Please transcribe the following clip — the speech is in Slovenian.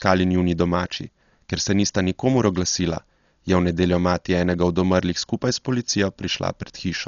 iskali njuni domači, ker se nista nikomur oglasila, je v nedeljo mati enega od umrlih skupaj s policijo prišla pred hišo.